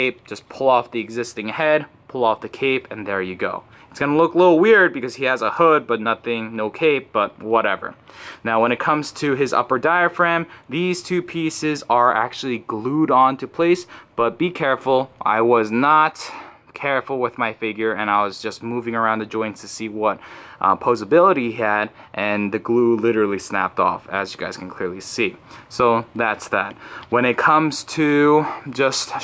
cape, just pull off the existing head, pull off the cape, and there you go. It's gonna look a little weird because he has a hood, but nothing, no cape, but whatever. Now when it comes to his upper diaphragm, these two pieces are actually glued onto place, but be careful, I was not careful with my figure and I was just moving around the joints to see what uh, posability he had and the glue literally snapped off as you guys can clearly see. So that's that. When it comes to just